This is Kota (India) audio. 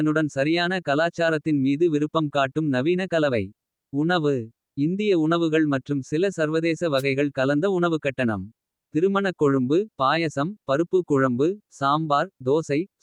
அதனுடன் சரியான கலாச்சாரத்தின் மீது. விருப்பம் காட்டும் நவீன கலவை. உணவு இந்திய உணவுகள் மற்றும் சில சர்வதேச. வகைகள் கலந்த உணவுக்கட்டணம் திருமணக் கொழும்பு. பாயசம் பருப்பு குழம்பு சாம்பார் தோசை